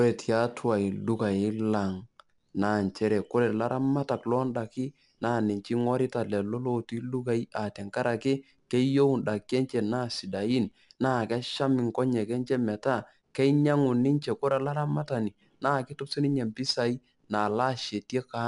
Kore tiatua ildukain leng' naa nchere Kore ilairamatak loo indaiki naa eng'orita lelo lotii ildukain a tenkara ake keyou indaiki enye naa sidain naa kesham inkonyek enye metaa , keinyangu ninche ,Kore olaramatani naa ketum siininye impisai naalo ashetie kaan